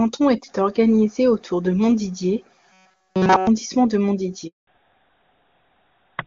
canton était organisé autour de Montdidier dans l'arrondissement de Montdidier.